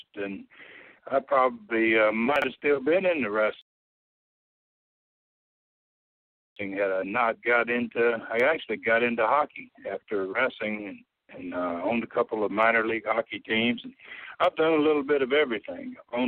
and I probably uh, might have still been into wrestling had I not got into. I actually got into hockey after wrestling and, and uh, owned a couple of minor league hockey teams. And I've done a little bit of everything. owned